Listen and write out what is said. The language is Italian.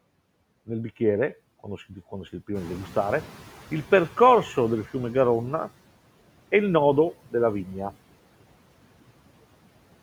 nel bicchiere, quando si, quando si, prima di degustare, il percorso del fiume Garonna e il nodo della vigna.